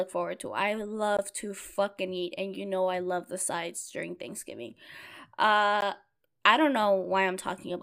forward to. I love to fucking eat and you know I love the sides during Thanksgiving. Uh I don't know why I'm talking